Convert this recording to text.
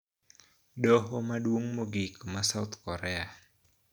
Doho Maduong' Mogik ma South Korea